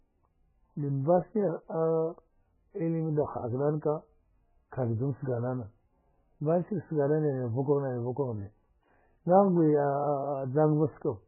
dambas ni a dagh ilmi h’ak nana ka kaka jum sga nana mbasnika sganana nai na vukagtine nai na vukaghne ngagh gwi jang va ska